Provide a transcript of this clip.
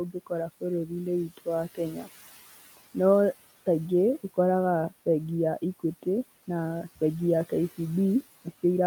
ũngĩkora bũrũriinĩ witũ wa Kenya, no kaingĩ ũkoraga bengi ya Equity, na bengi ya KCB, nĩcio